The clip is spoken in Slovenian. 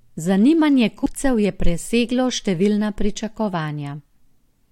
Zanimanje kupcev je preseglo številna pričakovanja.